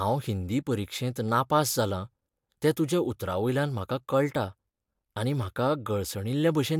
हांव हिंदी परिक्षेंत नापास जालां तें तुज्या उतरांवयल्यान म्हाका कळटाआनी म्हाका गळसणिल्ल्याभशेन